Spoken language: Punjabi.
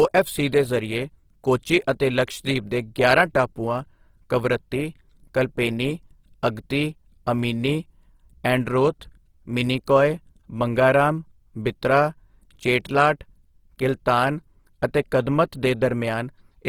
ਓਐੱਫਸੀ ਦੇ ਜ਼ਰੀਏ ਕੋਚੀ ਅਤੇ ਲਕਸ਼ਦ੍ਵੀਪ ਦੇ ਗਿਆਰਾਂ ਟਾਪੂਆਂ ਕਵਰੱਤੀ, ਕਲਪੇਨੀ, ਅਗਤੀ, ਅਮਿਨੀ, ਐਂਡਰੋਥ, ਮਿਨੀਕੌਇ, ਬੰਗਾਰਾਮ, ਬਿਤ੍ਰਾ, ਚੇਟਲਾਟ, ਕਿਲਤਾਨ ਅਤੇ ਕਦਮਤ ਦੇ ਦਰਮਿਆਨ